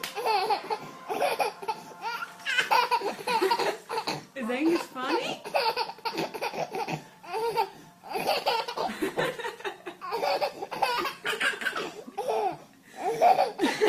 Is Angus funny?